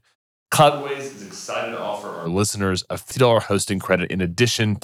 Cloudways is excited to offer our listeners a $50 hosting credit in addition to